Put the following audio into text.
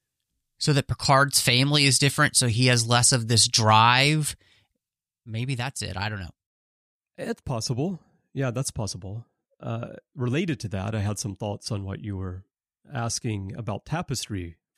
So that Picard's family is different, so he has less of this drive. Maybe that's it. I don't know. It's possible. Yeah, that's possible. Uh, related to that, I had some thoughts on what you were asking about tapestry,